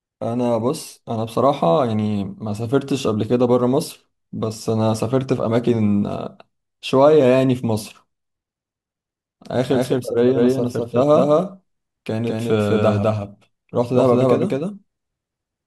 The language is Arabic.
انا بص انا بصراحه يعني ما سافرتش قبل كده بره مصر بس انا سافرت في اماكن آه، شويه يعني في مصر اخر سفريه انا سافرتها كانت في دهب رحت دهب قبل كده